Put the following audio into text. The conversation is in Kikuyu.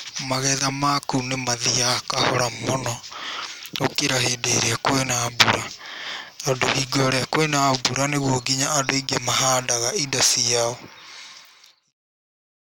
magetha ma kũu nĩ mathiaga kahora mũno gũkĩra hĩndĩ ĩrĩa kwĩna mbura. Tondũ hingo ĩrĩa kwĩna mbura nĩrĩo andũ aingĩ mahandaga indo ciao. Hingo ya rĩũa